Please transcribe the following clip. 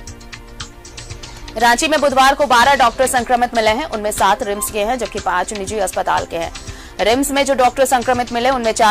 रांची में बुधवार को 12 डॉक्टर संक्रमित मिले हैं उनमें सात रिम्स के हैं जबकि पांच निजी अस्पताल के हैं रिम्स में जो डॉक्टर संक्रमित मिले उनमें चार